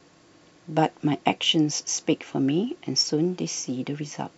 but my actions speak for me and soon they see the results